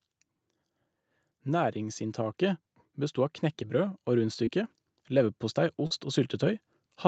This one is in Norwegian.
Næringsinntaket besto av knekkebrød og rundstykke, leverpostei, ost og syltetøy, havregryn